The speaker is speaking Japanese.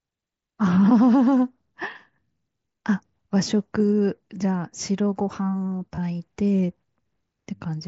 あー あ、和食、じゃあ、白ご飯を炊いてって感じ